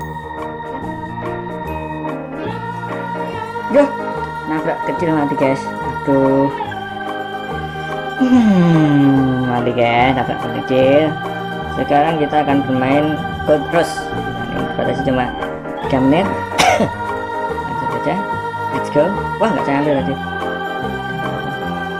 Duh, nabrak kecil nanti guys. Aduh. Hmm, nanti guys, nabrak kecil. Sekarang kita akan bermain Gold Rush. Nah, ini cuma 3 menit. Lanjut aja. Let's go. Wah, nggak saya ambil tadi.